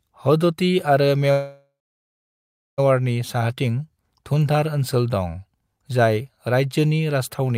हदोती आरो मेवाड़नि साहाथिं धूंधार ओनसोल दं, जाय राज्योनि राजथावनि